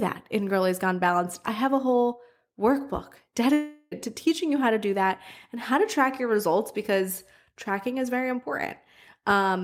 that in Girlies Gone Balanced. I have a whole workbook dedicated to teaching you how to do that and how to track your results because tracking is very important. Um,